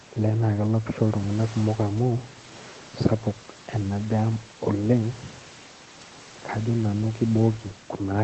,olee naa kelopisho iltunganak kumok amu sapuk ena jaam oleng kajo nanu kibooki Kuna